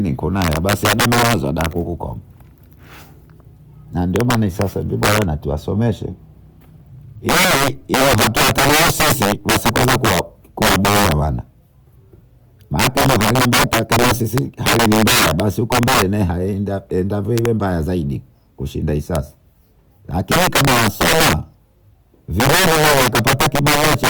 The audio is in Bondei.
huna hela basi ada mawazo ada mawazo ada kukoma nandiomana hivi sasa ndugu wanawana tuwasomeshe ili ihatunao sisi wasiweza kuwabuhia wana make hali tekenua sisi ni mbaya basi huko mbele henda iwe mbaya zaidi kushinda hii sasa lakini kama wasoma hivi Mani akapata barua